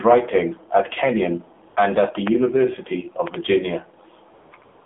writing at Kenyon and at the University of Virginia.